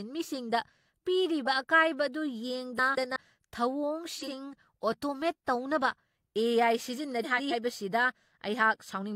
ꯁꯤꯟꯃꯤꯁꯤꯡꯗ ꯄꯤꯔꯤꯕ ꯑꯀꯥꯏꯕ ꯑꯗꯨ ꯌꯦꯡꯗꯅ ꯊꯧꯑꯣꯡꯁꯤꯡ ꯑꯣꯇꯣꯃꯦꯠ ꯇꯧꯅꯕ ꯑꯦ. ꯑꯥꯏ. ꯁꯤꯖꯤꯟꯅꯔꯤ ꯍꯥꯏꯕꯁꯤꯗ ꯑꯩꯍꯥꯛ ꯁꯥꯎꯅꯤꯡꯕ